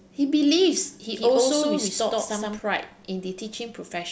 he believes he also restore some pride in the teaching profession